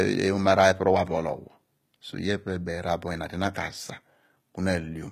pho ipe r'owa bo iyaar pho ebeeraan bo ngina di na ka sa ku ableom